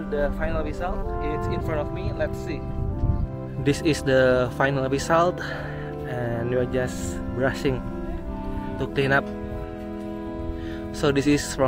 the final result it's in front of me let's see this is the final result and we're just brushing to clean up so this is